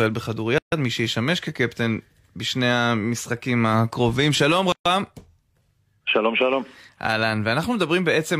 בכדור יד, מי שישמש כקפטן בשני המשחקים הקרובים. שלום רם. שלום שלום. אהלן, ואנחנו מדברים בעצם